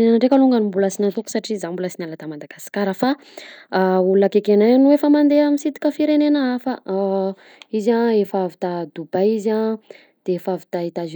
ndreka longany mbola sy nataoko satria zaho mbola sy niala ta Madagasikara fa olona akeky anahy no efa nandeha nisidika firenena afa a izy a efa avy ta Dubai izy a, efa avy ta Etats-unis